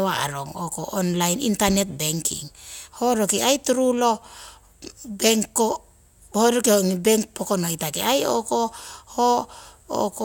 mi'nawa'rong online internet banking. impa ong bank pokonoitaki